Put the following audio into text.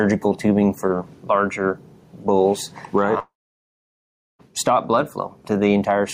surgical tubing for larger bulls right. stop blood flow to the entire